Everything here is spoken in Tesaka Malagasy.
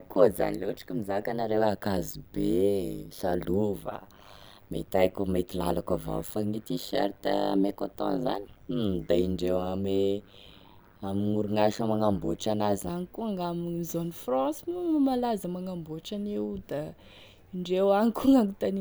eky koa zany, laha ohatry ka mizaka anareo hoe ankazobe, salova, mety haiko mety lalako avao, fa gne tee-shirt ame coton zany da indreo ame amign'orignasa magnamboatry an'azy koa angamba, zone franche moa no malaza magnamboatry an'io da indreo agny koa gn'agnontanianareo